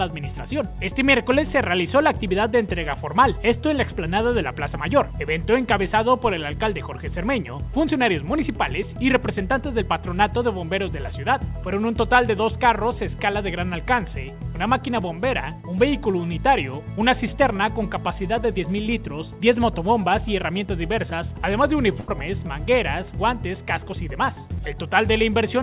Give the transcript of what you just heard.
administración. Este miércoles se realizó la actividad de entrega formal, esto en la explanada de la Plaza Mayor, evento encabezado por el alcalde Jorge Cermeño, funcionarios municipales y representantes del patronato de bomberos de la ciudad. Fueron un total de dos carros escala de gran alcance, una máquina bombera, un vehículo unitario, una cisterna con capacidad capacidad de 10.000 litros, 10 motobombas y herramientas diversas, además de uniformes, mangueras, guantes, cascos y demás. El total de la inversión